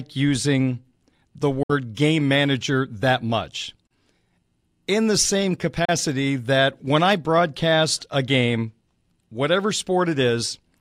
using the word game manager that much. In the same capacity that when I broadcast a game, whatever sport it is,